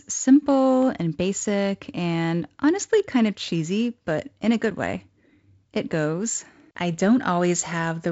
simple and basic and honestly kind of cheesy, but in a good way. It goes I don't always have the